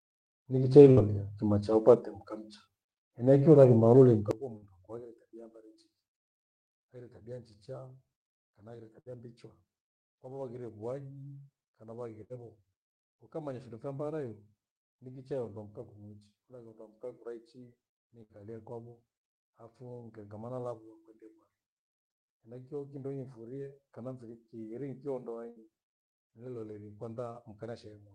nikicha ilolia kimacha upate mka mcha. Henaicho lathima ulolea mkagua mwamba kwaghire tabia ya mbare njiki. Haire tabia njicha kana ahire tabia mbichwa. Kwavawaghire kuaji kana vaghirevo. Ukamaya findo vya mbare hiyo nikichaa hiyo ukamka kumuichi. Huraeka kura mkaa kuraichii nikhaghea kwako hafuo nikaeka mara lavuo kwandima henaicho kindo hii nifurie kana mfiriki iri kiondoeni nlolirie kwantha mka nashigha muondoa